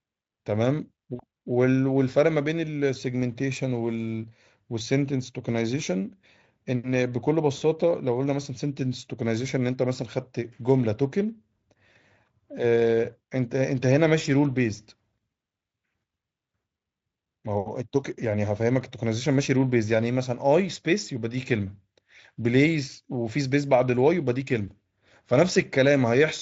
تمام وال- والفرق ما بين السيجمنتيشن وال والسنتنس توكنايزيشن ان بكل بساطه لو قلنا مثلا سنتنس توكنايزيشن ان انت مثلا خدت جمله توكن آه انت انت هنا ماشي رول بيزد ما هو التوك يعني هفهمك التوكنايزيشن ماشي رول بيزد يعني ايه مثلا اي سبيس يبقى دي كلمه بليز وفي سبيس بعد الواي يبقى دي كلمه فنفس الكلام هيحصل